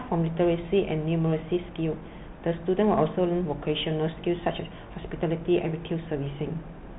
from literacy and numeracy skills the students will also learn vocational skills such as hospitality and retail servicing